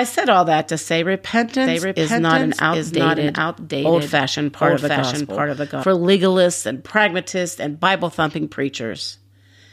said all that to say repentance is not an outdated old fashioned part of the gospel for legalists and pragmatists and Bible thumping preachers.